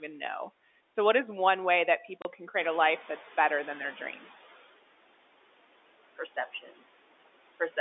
even know. So, what is one way that people can create a life that's better than their dreams? Perception perception.